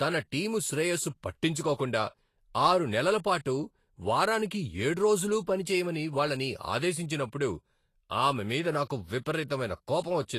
తన టీమ్ శ్రేయస్సు పట్టించుకోకుండా ఆరు నెలల పాటు వారానికి ఏడు రోజులూ పని చేయమని వాళ్ళని ఆదేశించినప్పుడు, ఆమె మీద నాకు విపరీతమైన కోపం వచ్చింది.